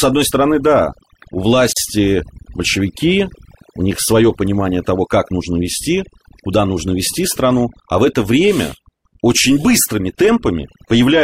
одной стороны, да, у власти большевики, у них свое понимание того, как нужно вести куда нужно вести страну. А в это время очень быстрыми темпами появляются